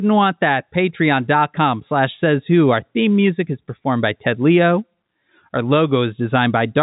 want that? Patreon.com slash says who. Our theme music is performed by Ted Leo. Our logo is designed by